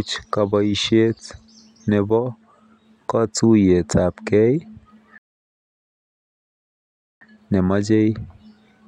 baishet Nebo katuiyet ab gei nemache